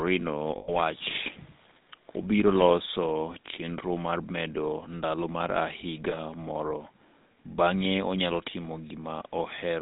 Mourinho owach: obiro loso chenro mar mede ndalo mar higa moro, bang'e onyalo timo gima ohero.